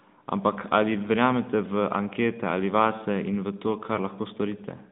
Ampak ali verjamete v ankete ali vase in v to, kar lahko storite?